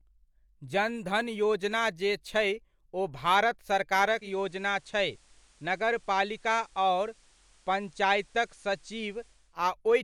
जन धन योजना जे छै ओ भारत सरकारक योजना छै, नगरपालिका आओर पञ्चायतक सचिव आ